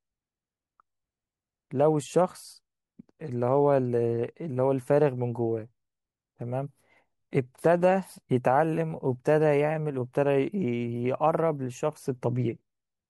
لو الشخص اللي هو اللي, اللي هو الفارغ من جواه تمام ابتدى يتعلم وابتدى يعمل وابتدى ي- يقرب للشخص الطبيعي